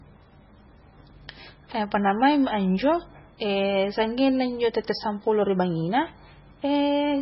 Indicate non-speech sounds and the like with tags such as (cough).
(hesitation) a punna maeng ma injo (hesitation) sanggenna injo tette sampulo ri bangngina (hesitation)